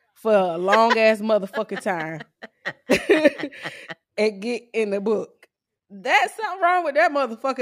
for a long ass motherfucking time and get in the book that's something wrong with that motherfucker